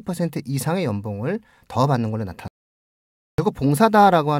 30% 이상의 연봉을 더 받는 걸로 나타났죠. 결국 봉사다라고